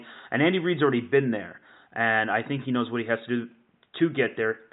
and Andy Reid's already been there and I think he knows what he has to do to get there